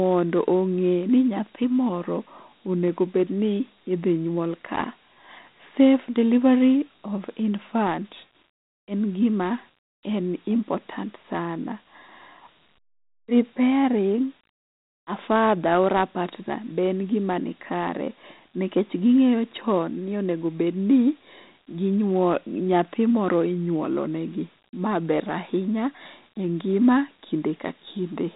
mondo ong'e ni nyathi moro onego obed ni idhi nyuol ka. Safe delivery of infant en gima en important sana. Preparing a father or a partner be en gima nikare nikech ging'eyo chon ni onego obed ni nyathi moro inyuolo negi. Ma ber ahinya e ngima kinde ka kinde.